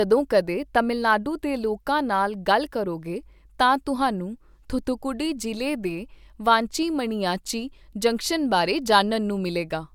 ਜਦੋਂ ਕਦੇ ਤਮਿਲਨਾਡੂ ਦੇ ਲੋਕਾਂ ਨਾਲ ਗੱਲ ਕਰੋਗੇ, ਤਾਂ ਤੁਹਾਨੂੰ ਥੁਥੁਕੁਡੀ ਜ਼ਿਲੇ ਦੇ ਵਾਂਚੀ ਮਣੀਯਾਚੀ ਜੰਕਸ਼ਨ ਬਾਰੇ ਜਾਣਨ ਨੂੰ ਮਿਲੇਗਾ।